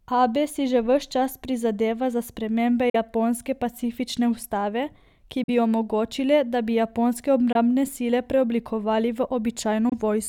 Abe si že ves čas prizadeva za spremembe japonske pacifistične ustave, ki bi omogočile, da bi japonske obrambne sile preoblikovali v običajno